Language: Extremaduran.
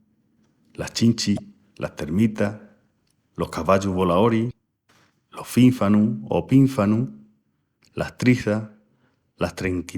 las chinchis, las termitas, los cavallus-volaoris, los fínfanus, las triças, las